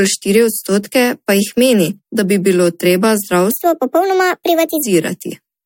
štiri odstotke pa jih meni, da bi bilo treba zdravstvo popolnoma privatizirati.